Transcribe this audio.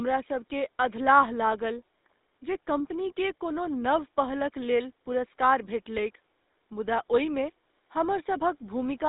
हमरा सब के अधलाह लागल जे कम्पनीकेँ कोनो नव पहल क लेल पुरस्कार भेटलैक मुदा ओहिमे हमरसभक भूमिकाकेँ